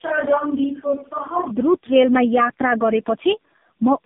Amsterdam बिचको सहज, द्रुत रेलमा यात्रा गरेपछि म